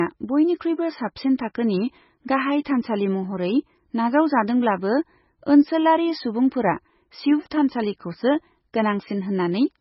बयनिख्रुइबो साबसिन थाखोनि गाहाय थानसालि महरै नाजावजादोंब्लाबो, ओनसोलारि सुबुंफोरा शिव थानसालिखौसो गोनांसिन होननानै